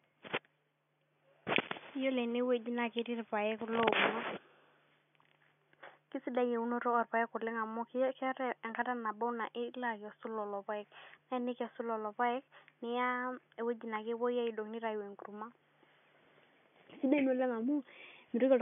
Yiolo enewueji na ketii irpaek ouno, kesidai eunoto orpaek amu keetae enkata nabo niloakesu lolopaek ore pikesu lolopaek niya ewoji nakepuoi aidong nitau enkurma kesidai oleng amu mitoki